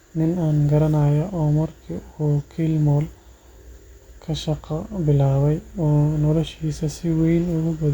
nin an garanayo oo marki u kilmal kashaqa bilaabe oo noloshiisa si weyn ogu